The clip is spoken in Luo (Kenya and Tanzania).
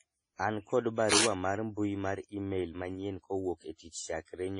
an kod barua mar mbui mar email manyien kowuok e tich chakre